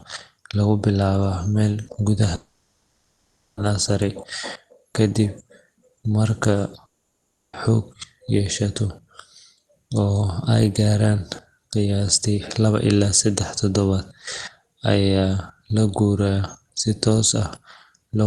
lagu bilaabaa meel gudaha nursery, kadibna marka xoog yeeshaan oo ay gaaraan qiyaastii laba illaa saddex toddobaad ayaa la guuraa si toos ah